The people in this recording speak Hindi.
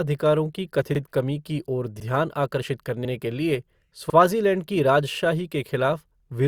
की कथित कमी की ओर ध्यान आकर्षित करने के लिए स्वाज़ीलैंड की राजशाही के खिलाफ